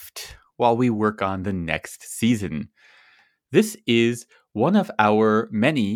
gift while we work on the next season. This is one of our many